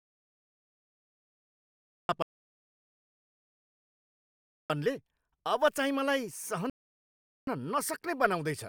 निकम्मापनले अब चाहिँ मलाई सहन नसक्ने बनाउँदैछ।